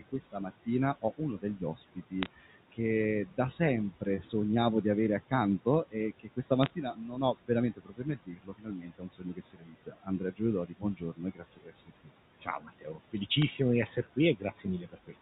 questa mattina ho uno degli ospiti che da sempre sognavo di avere accanto e che questa mattina non ho veramente problemi a dirlo, finalmente è un sogno che si realizza. Andrea Giuliodori, buongiorno e grazie per essere qui. Ciao Matteo, felicissimo di essere qui e grazie mille per questa